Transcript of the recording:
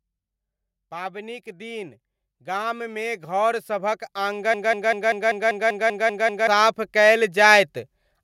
पाबनिक दिन गाममे घर सभक आङनकेँ साफ कयल जायत